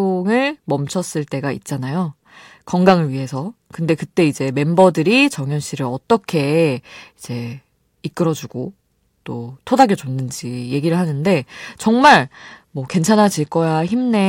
활동을 멈췄을 때가 있잖아요. 건강을 위해서. 근데 그때 이제 멤버들이 정현 씨를 어떻게 이제 이끌어주고 또 토닥여 줬는지 얘기를 하는데 정말 뭐 괜찮아질 거야 힘내